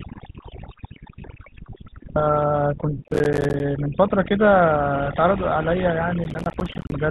آه كنت آه، من فتره كده اتعرض عليا يعني ان انا اخش في